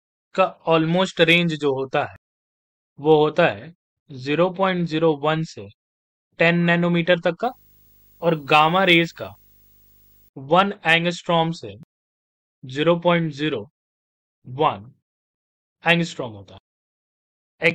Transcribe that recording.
का almost range जो होता है वो होता है 0.01 से 10 नैनोमीटर तक का और गामा रेज का वन एंगस्ट्रॉम से 0.01 एंगस्ट्रॉम होता है